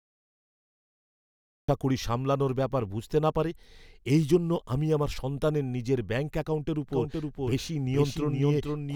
বড় পয়সাকড়ি সামলানোর ব্যাপার বুঝতে না পারে, এই জন্য আমি আমার সন্তানের নিজের ব্যাঙ্ক অ্যাকাউন্টের উপর বেশী নিয়ন্ত্রণ নিয়ে